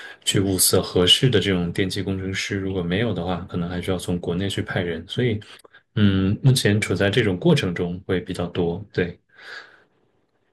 去物色合适的这种电气工程师。如果没有的话，可能还需要从国内去派人。所以，嗯，目前处在这种过程中会比较多。对，